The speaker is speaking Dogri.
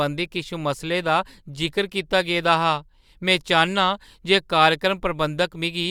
सरबंधी किश मसलें दा जिकर कीता गेदा हा। में चाह्न्नां जे कार्यक्रम प्रबंधक मिगी